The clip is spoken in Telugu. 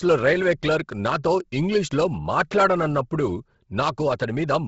రైల్వే క్లర్క్ నాతో ఇంగ్లీష్లో మాట్లాడనన్నప్పుడు నాకు అతడి మీద